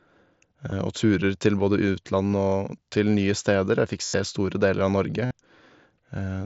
Og turer til både utland og til nye steder-- jeg fikk se store deler av Norge--